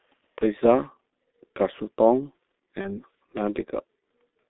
Pretzel Katsudon and Lime Pickle